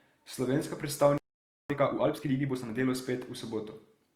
Slovenska predstavnika v Alpski ligi bosta na delu spet v soboto.